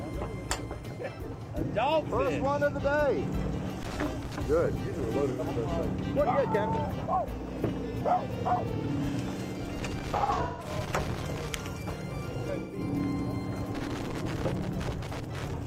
Adult. First one of the day. Good. You can load up with those things. What good, Captain? Oh. Oh. Oh.